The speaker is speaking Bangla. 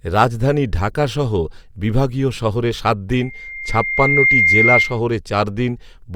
রাজধানী ঢাকাসহ বিভাগীয় শহরে সাত দিন, ছাপ্পান্নটি জেলা শহরে চার দিন,